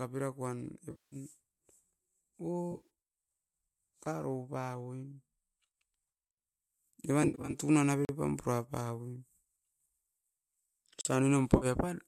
kaperakoan okar oupaoim evan evan avere pan tunan pura pawoim. Osan oinom punai